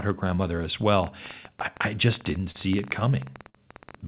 her grandmother as well. I, I just didn't see it coming. But it